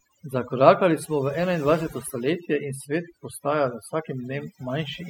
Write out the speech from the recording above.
Zakorakali smo v enaindvajseto stoletje in svet postaja z vsakim dnem manjši